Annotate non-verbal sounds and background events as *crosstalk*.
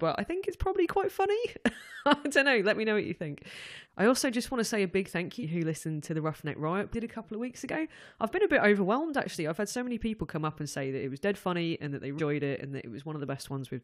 but I think it's probably quite funny. *laughs* I don't know. Let me know what you think. I also just want to say a big thank you who listened to the Roughneck Riot did a couple of weeks ago. I've been a bit overwhelmed actually. I've had so many people come up and say that it was dead funny and that they enjoyed it and that it was one of the best ones we've